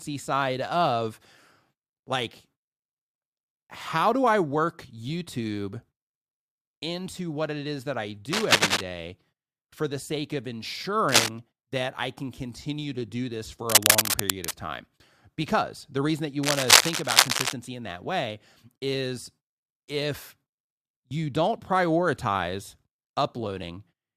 side of like. How do I work YouTube into what it is that I do every day for the sake of ensuring that I can continue to do this for a long period of time. Because the reason that you want to think about consistency in that way is if you don't prioritize uploading